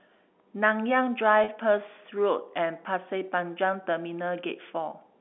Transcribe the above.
Nanyang Drive Peirce Road and Pasir Panjang Terminal Gate Four